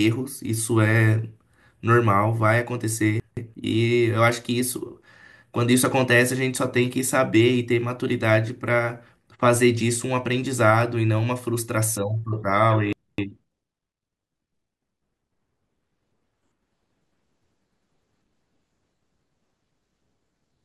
erros, isso é normal, vai acontecer. E eu acho que isso, quando isso acontece, a gente só tem que saber e ter maturidade para fazer disso um aprendizado e não uma frustração total. E...